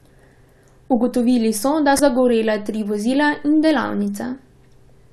Ugotovili so, da zagorela tri vozila in delavnica.